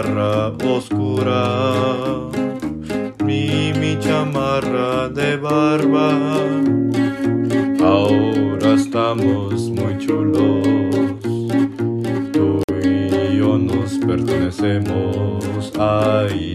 oscura, mi mi chamarra de barba muy chulos. Tú y yo nos pertenecemos. Ay,